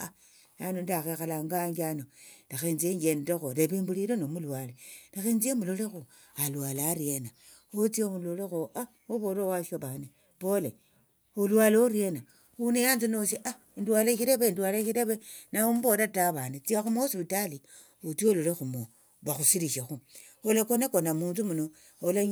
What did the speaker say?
lano ndekhekhala hango hanje hano lakha enthie enjendekho leve embulire nomulwale lakha enthie emulolekhu alwala ariena motsie omulolekhu movolere owashio vane pole olwala oriena huno yanthinosie endwala eshileve endwala eshileve nawe omumbolira tawe vane tsiakhu muhosivitali otsie ololekhumo vakhusirishekhu olakona kona munthu alanyoliramu